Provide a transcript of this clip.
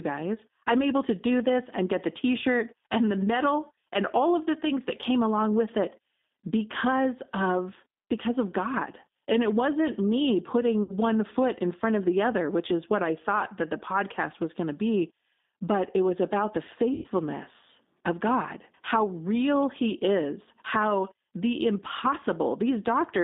guys. I'm able to do this and get the t shirt and the medal and all of the things that came along with it because of because of God. And it wasn't me putting one foot in front of the other, which is what I thought that the podcast was going to be, but it was about the faithfulness of God, how real he is, how the impossible, these doctors,